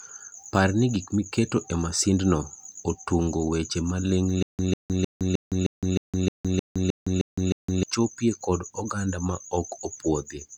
Par ni gik miketo e masindno otung'o weche maling'ling' chopie kod oganda maok opuodhi.